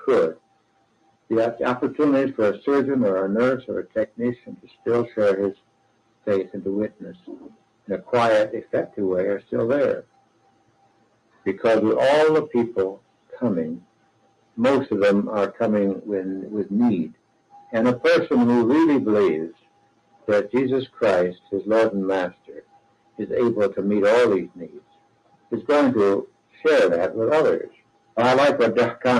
could. The opportunities for a surgeon or a nurse or a technician to still share his faith and to witness in a quiet, effective way are still there. Because with all the people coming, most of them are coming with, with need. And a person who really believes that Jesus Christ, his Lord and Master, is able to meet all these needs, is going to share that with others. I like what Dehqani